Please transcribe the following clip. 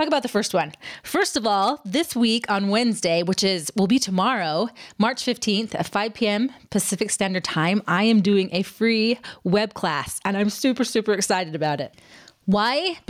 about the first one. First of all, this week on Wednesday, which is will be tomorrow, March 15th at 5 p.m. Pacific Standard Time, I am doing a free web class and I'm super super excited about it. Why?